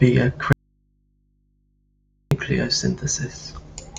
be credited nucleosynthesis.